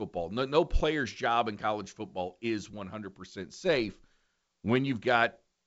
football, no, no player's job in college football is 100% safe when you've got